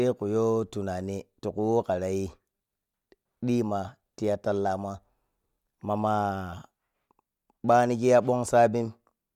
kkhuyo tunane tiku who khirayi ɗhima tiua talllama ma mah banigi ya bong sabin